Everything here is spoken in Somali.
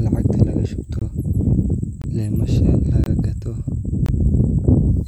lacagta laga shubto, leemasha laga gato